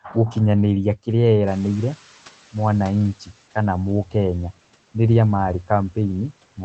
gũkinyanĩria kĩrĩa yeranĩire mwananchi kana mũkenya rĩrĩa marĩ campaign